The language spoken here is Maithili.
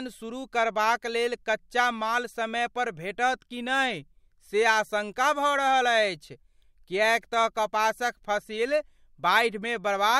शुरू करबाक लेल कच्चा माल समय पर भेटत कि नहि से आशङ्का भऽ रहल अछि, किएक तँ कपासक फसिल बाढ़िमे बर्बाद